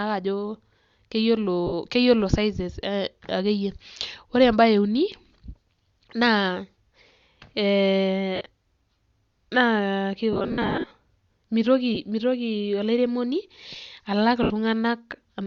keyiolo size akeyie. Ore embae euni naa ee mitoki olairemoni